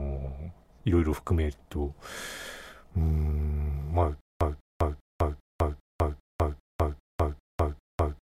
いろいろ含めるとうんまあ